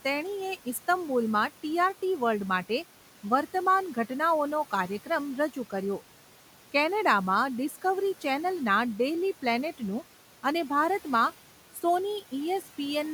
તેણીએ ઇસ્તંબુલમાં TRT World માટે વર્તમાન ઘટનાઓનો કાર્યક્રમ રજૂ કર્યો, કેનેડામાં ડિસ્કવરી ચેનલના 'ડેઇલી પ્લેનેટ'નું અને ભારતમાં સોની ઈએસપીએન